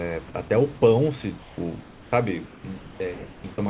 é, até o pão, se, tipo, sabe, hum, é, tinha que tomar